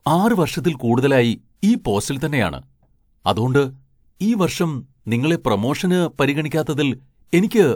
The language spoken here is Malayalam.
ആറ് വർഷത്തിൽ കൂടുതലായി ഈ പോസ്റ്റിൽ തന്നെയാണ് , അതോണ്ട് ഈ വർഷം നിങ്ങളെ പ്രമോഷന് പരിഗണിക്കാത്തതിൽ എനിക്ക്